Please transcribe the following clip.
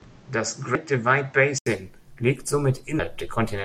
Das "Great Divide Basin" liegt somit innerhalb der